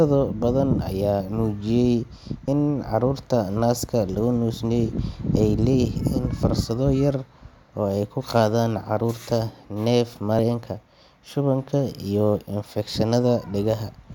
badan ayaa muujiyay in carruurta naaska lagu naasnuujiyay ay leeyihiin fursado yar oo ay ku qaadaan cudurrada neef-mareenka, shubanka, iyo infekshannada dhegaha.